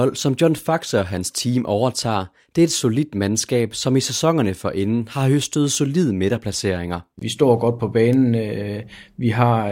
hold, som John Faxe og hans team overtager, det er et solidt mandskab, som i sæsonerne inden har høstet solide midterplaceringer. Vi står godt på banen. Øh, vi har